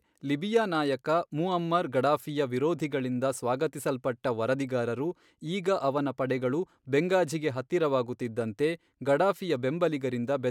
Libya ನಾಯಕ Muammar ಗಡಾಫಿಯ ವಿರೋಧಿಗಳಿಂದ ಸ್ವಾಗತಿಸಲ್ಪಟ್ಟ ವರದಿಗಾರರು, ಈಗ ಅವನ ಪಡೆಗಳು ಬೆಂಗಾಝಿಗೆ ಹತ್ತಿರವಾಗುತ್ತಿದ್ದಂತೆ ಗಡಾಫಿಯ ಬೆಂಬಲಿಗರಿಂದ